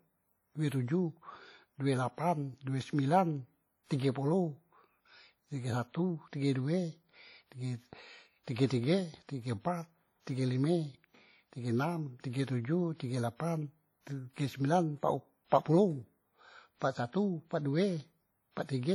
due tojoh, due lapan, due sembilan, tige poloh, tige satu, tige due, tige tige, tige empat, tige lime, tige nam, tige tojoh, tige lapan, tige sembilan, m empat poloh, mpat satu, mpat due, mpat tige,